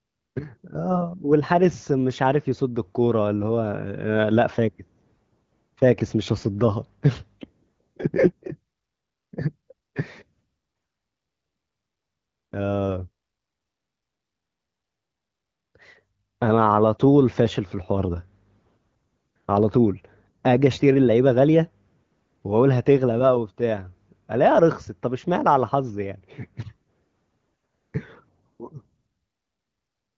اه والحارس مش عارف يصد الكورة اللي هو آه لا فاكس فاكس مش هصدها آه انا على طول فاشل في الحوار ده على طول اجي اشتري اللعيبه غاليه واقول هتغلى بقى وبتاع الاقيها رخصت طب اشمعنى على حظي يعني